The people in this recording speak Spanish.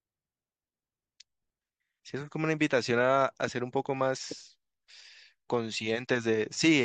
Sí, eso es como una invitación a, a ser un poco más conscientes de, sí,